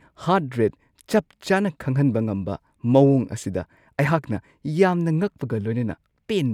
heart rate ꯆꯞ ꯆꯥꯅ ꯈꯪꯍꯟꯕ ꯉꯝꯕ ꯃꯋꯣꯡ ꯑꯁꯤꯗ ꯑꯩꯍꯥꯛꯅ ꯌꯥꯝꯅ ꯉꯛꯄꯒ ꯂꯣꯏꯅꯅ ꯄꯦꯟꯕ